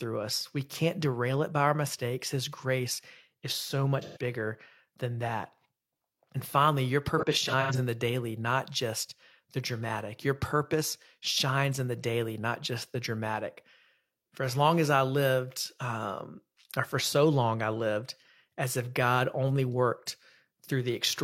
through us. We can't derail it by our mistakes. His grace is so much bigger than that. And finally, your purpose shines in the daily, not just the dramatic. Your purpose shines in the daily, not just the dramatic. For as long as I lived, um, or for so long I lived, as if God only worked through the